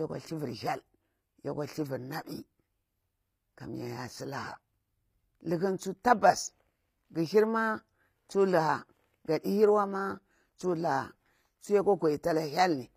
yakwa thlivir hyel yakwa thlivi. nabi kamir yasi luhah. Luhum mah tabas. ga hirmah tsu luhuha gadi hirawama tsu luhuha. tsu yakwa gudita lah hyel